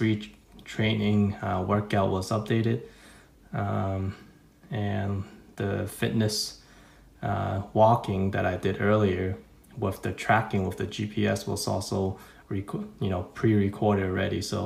free training uh, workout was updated um, and the fitness uh, walking that I did earlier with the tracking with the GPS was also record you know pre-recorded already so